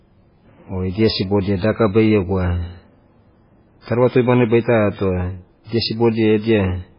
O idia sibodia daka baie gwa, taravatu imanai baita atoa, dia sibodia edia,